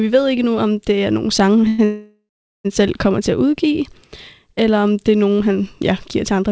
vi ved ikke nu, om det er nogle sange, han selv kommer til at udgive, eller om det er nogen, han ja, giver til andre